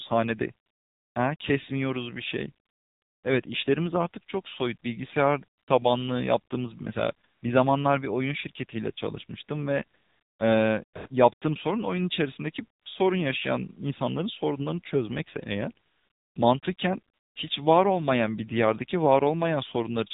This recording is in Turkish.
marangozhanede ha kesmiyoruz bir şey. Evet işlerimiz artık çok soyut. Bilgisayar tabanlı yaptığımız mesela bir zamanlar bir oyun şirketiyle çalışmıştım ve e, yaptığım sorun oyun içerisindeki sorun yaşayan insanların sorunlarını çözmekse eğer Mantıken hiç var olmayan bir diyardaki var olmayan sorunları